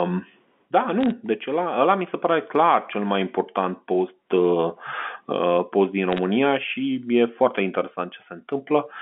da, nu, deci ăla, ăla mi se pare clar cel mai important post, uh, uh post din România și e foarte interesant ce se întâmplă.